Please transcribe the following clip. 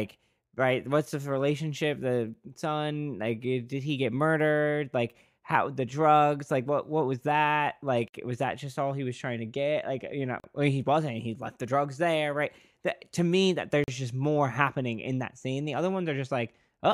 right, what's the relationship? The son. Like eh, did he get murdered? Like how the drugs? Like what? What was that? Like was that just all he was trying to get? Like you know he wasn't. He left the drugs there. Right. That, to me that there's just more happening in that scene. The other ones are just like